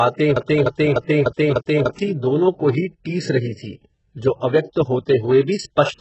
बातें सी, दोनों को ही, टीस रही थी, जो, अव्यक्त होते हुए भी, स्पष्ट